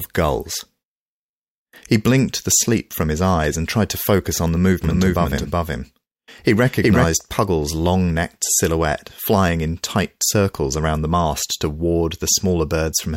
of gulls. He blinked the sleep from his eyes and tried to focus on the movement above him. He recognized Puggle's long necked silhouette flying in tight circles around the mast to ward the smaller birds from her